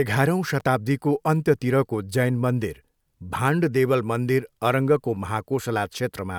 एघारौँ शताब्दीको अन्त्यतिरको जैन मन्दिर भान्ड देवल मन्दिर अरङ्गको महाकोसला क्षेत्रमा